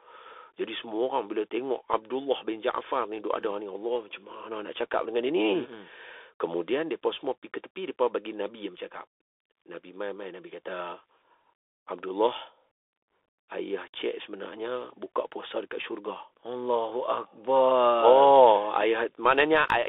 Jadi semua orang bila tengok Abdullah bin Jaafar ni duk ada ni Allah macam mana nak cakap dengan ini? hmm Kemudian depa semua pergi ke tepi depa bagi Nabi yang cakap. Nabi mai-mai Nabi kata Abdullah ayah cek sebenarnya buka puasa dekat syurga. Allahu akbar. Oh, ayah maknanya ay-